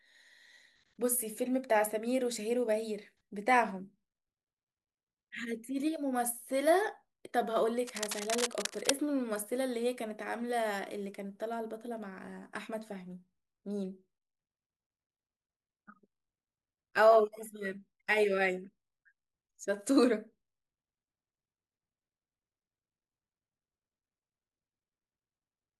بصي الفيلم بتاع سمير وشهير وبهير بتاعهم هاتيلي ممثلة طب هقولك هسهلها لك اكتر اسم الممثلة اللي هي كانت عاملة اللي كانت طالعة البطلة مع احمد فهمي مين اه مصر. ايوه ايوه شطورة